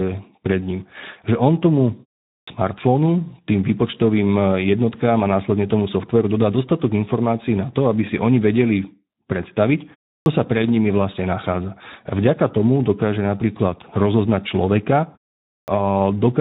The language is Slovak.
pred ním. Že on tomu smartfónu, tým výpočtovým jednotkám a následne tomu softveru dodá dostatok informácií na to, aby si oni vedeli predstaviť, čo sa pred nimi vlastne nachádza. A vďaka tomu dokáže napríklad rozoznať človeka, dokáže